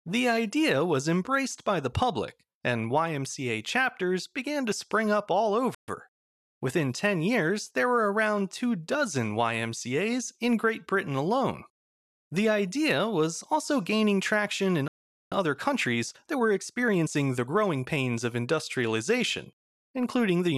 The idea was embraced by the public, and YMCA chapters began to spring up all over. Within 10 years, there were around two dozen YMCAs in Great Britain alone. The idea was also gaining traction in other countries that were experiencing the growing pains of industrialization, including the